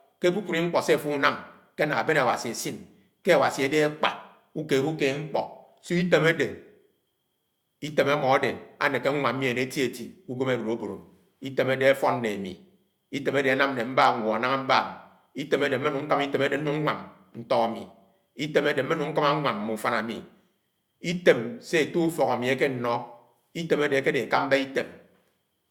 ke kpúkprú ñkpọ se afo awo únám ke úkeẽd ñkpọ. Itém amõ adi anékè añwãm ñyìen eti eti ke úwém alolobod m. Item adẽ afon me ami, item ade anám ne-mba aguọ nañga mab M. Mme núng nkámá item ade núng nwám ntọ ami, item adẽ mmẽ nung nkãmã nwam̃ mme úfan ami. Itém se ette úfok ami ake ñnọ, ìtem ade akèdẽ ekãmbá item